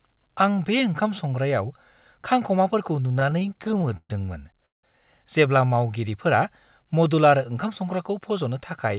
आं बे ओंखाम-संग्रायाव खांखमाफोरखौ नुनानै गोमोदोंमोन, जेब्ला मावगिरिफोरा मदुलार ओंखाम-संग्राखौ फज'नो थाखाय